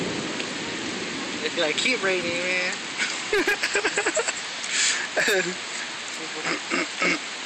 It's gonna keep raining,